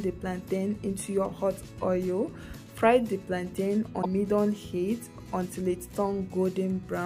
the plantain into your hot oil fry the plantain on medium heat until it turns golden brown